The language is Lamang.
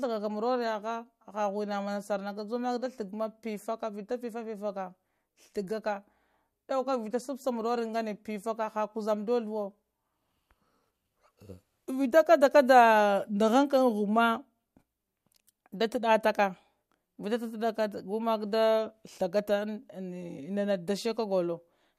thagaka marariyaha aha ghui na nassar kajuwa makkapiffaka dauka vitas shapsa marori nganed piffaka ha kuzamma dothowol vita kadakada ndaghanka an muhuɓɓ m da tadataka vita tatadaka guma da thaga nana dasa kagollowo